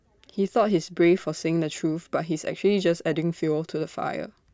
he thought he's brave for saying the truth but he's actually just adding fuel to the fire